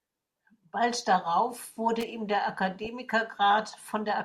Bald darauf wurde ihm der Akademiker-Grad von der